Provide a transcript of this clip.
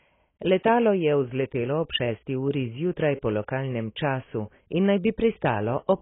Letalo je vzletelo ob šesti uri zjutraj po lokalnem času in naj bi pristalo ob